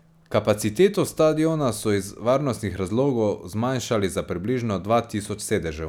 Kapaciteto stadiona so iz varnostnih razlogov zmanjšali za približno dva tisoč sedežev.